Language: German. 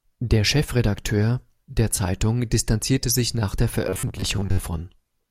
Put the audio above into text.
Der Chefredaktor der Zeitung distanzierte sich nach der Veröffentlichung davon.